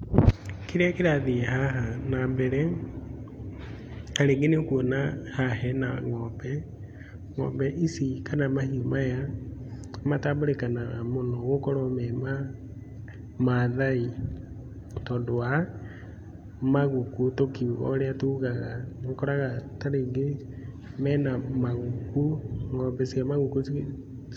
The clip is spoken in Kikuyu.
Kĩrĩa kĩrathiĩ haha na mbere, ta rĩngĩ nĩũkuona haha hena ng'ombe, ng'ombe ici kana mahiũ maya matambũrĩkanaga mũno gũkorwo me ma Maathai tondũ wa maguku tũkiuga ũrĩa tugaga. Nĩũkoraga ta rĩngĩ mena maguku, ng'ombe cia maguku